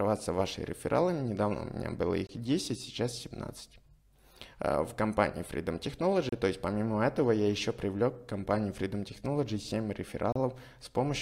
ваши рефералы. Недавно у меня было их 10, сейчас 17. Э, в компании Freedom Technology. То есть помимо этого я еще привлек к компании Freedom Technology 7 рефералов с помощью